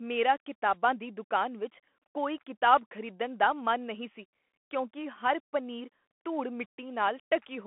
ਮੇਰਾ ਕਿਤਾਬਾਂ ਦੀ ਦੁਕਾਨ ਵਿਚ ਕੋਈ ਕਿਤਾਬ ਖ਼ਰੀਦਣ ਦਾ ਮਨ ਨਹੀਂ ਸੀ ਕਿਉਂਕਿ ਹਰ ਪਨੀਰ ਧੂੜ ਮਿੱਟੀ ਨਾਲ ਢੱਕੀ